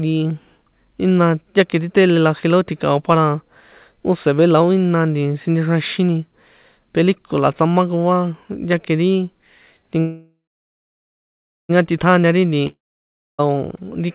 nti jína, ya ke ri tele la jie la tji̱ka̱o para usb la ó jína sinchexroaxini película tsamakoa, ya ke ri tinkatiṭjaña ri nti la o̱ ri